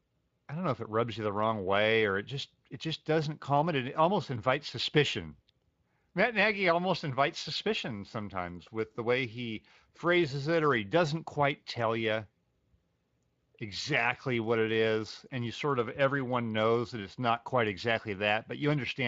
I don't know if it rubs you the wrong way or it just it just doesn't calm it. It almost invites suspicion. Matt Nagy almost invites suspicion sometimes with the way he phrases it or he doesn't quite tell you exactly what it is, and you sort of everyone knows that it's not quite exactly that, but you understand